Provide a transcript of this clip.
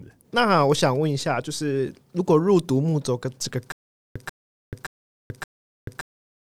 子。那我想问一下，就是如果入独木舟个这个坑